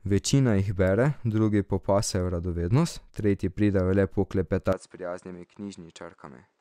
Večina jih bere, drugi popasejo radovednost, tretji pridejo le poklepetat s prijaznimi knjižničarkami.